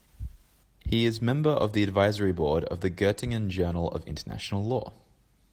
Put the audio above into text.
He is member of the advisory board of the Goettingen Journal of International Law.